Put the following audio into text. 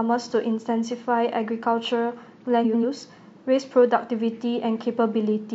farmers to intensify agriculture land use raise productivity and capability